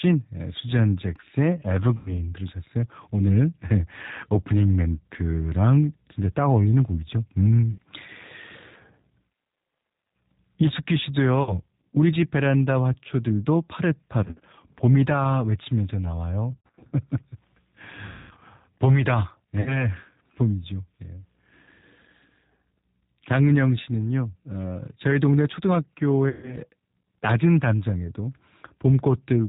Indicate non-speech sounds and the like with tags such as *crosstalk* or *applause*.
예, 수잔 잭스의 에버그린 들으셨어요? 오늘 예, 오프닝 멘트랑 진짜 딱 어울리는 곡이죠. 음. 이숙기 씨도요. 우리 집 베란다 화초들도 파릇파릇 봄이다 외치면서 나와요. *laughs* 봄이다. 예. 봄이죠. 예. 장은영 씨는요, 어, 저희 동네 초등학교의 낮은 담장에도 봄꽃들과